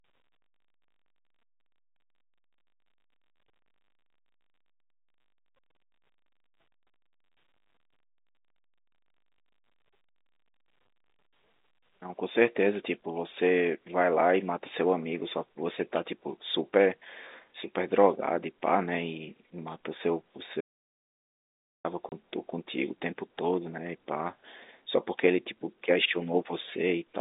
não, com certeza, tipo, você vai lá e mata seu amigo, só que você tá, tipo, super, super drogado e pá, né? E mata o seu, o seu tava com, tu- contigo o tempo todo, né? E pá. Só porque ele, tipo, questionou você e